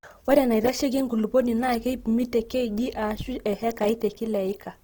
ore enaitasheiki enkulupuoni, naa keipimi te kj aashu ehekai te kila eika.